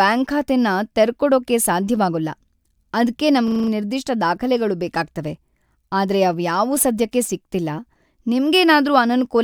Bank ಖಾತೆನ ತೆರ್ಕೊಡೋಕೆ ಸಾಧ್ಯವಾಗೋಲ್ಲ. ಅದ್ಕೆ ನಮ್ಗೆ ನಿರ್ದಿಷ್ಟ ದಾಖಲೆಗಳು ಬೇಕಾಗ್ತವೆ, ಆದ್ರೆ ಅವ್ಯಾವೂ ಸದ್ಯಕ್ಕೆ ಸಿಗ್ತಿಲ್ಲ. ನಿಮ್ಗೇನಾದ್ರೂ ಅನನುಕೂಲ